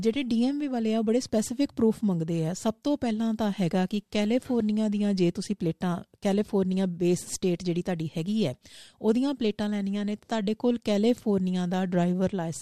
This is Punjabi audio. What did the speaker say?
ਜਿਹੜੇ ਡੀਐਮਵੀ ਵਾਲੇ ਆ ਬੜੇ ਸਪੈਸੀਫਿਕ ਪ੍ਰੂਫ ਮੰਗਦੇ ਆ ਸਭ ਤੋਂ ਪਹਿਲਾਂ ਤਾਂ ਹੈਗਾ ਕਿ ਕੈਲੀਫੋਰਨੀਆ ਦੀਆਂ ਜੇ ਤੁਸੀਂ ਪਲੇਟਾਂ ਕੈਲੀਫੋਰਨੀਆ ਬੇਸ ਸਟੇਟ ਜਿਹੜੀ ਤੁਹਾਡੀ ਹੈਗੀ ਹੈ ਉਹਦੀਆਂ ਪਲੇਟਾਂ ਲੈਣੀਆਂ ਨੇ ਤੁਹਾਡੇ ਕੋਲ ਕੈਲੀਫੋਰਨੀਆ ਦਾ ਡਰਾਈਵਰ